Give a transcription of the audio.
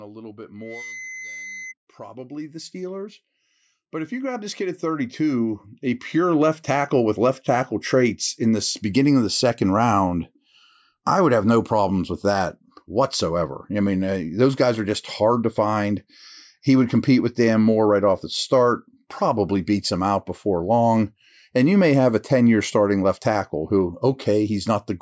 a little bit more than probably the Steelers. But if you grab this kid at 32, a pure left tackle with left tackle traits in the beginning of the second round, I would have no problems with that whatsoever. I mean, uh, those guys are just hard to find. He would compete with Dan Moore right off the start, probably beats him out before long. And you may have a 10 year starting left tackle who, okay, he's not the